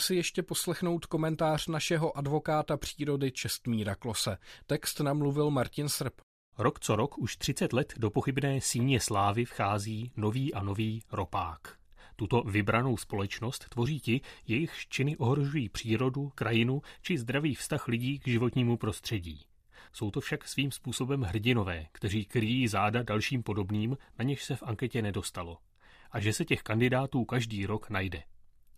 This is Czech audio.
si ještě poslechnout komentář našeho advokáta přírody Čestmíra Klose. Text namluvil Martin Srb. Rok co rok už 30 let do pochybné síně slávy vchází nový a nový ropák. Tuto vybranou společnost tvoří ti, jejich činy ohrožují přírodu, krajinu či zdravý vztah lidí k životnímu prostředí. Jsou to však svým způsobem hrdinové, kteří kryjí záda dalším podobným, na něž se v anketě nedostalo a že se těch kandidátů každý rok najde.